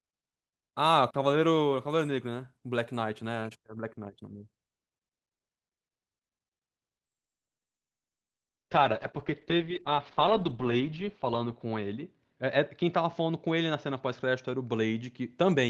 Ah, Cavaleiro, Cavaleiro Negro, né? Black Knight, né? Acho que é Black Knight, não. Cara, é porque teve a fala do Blade falando com ele. É, é- quem tava falando com ele na cena pós-crédito era o Blade, que também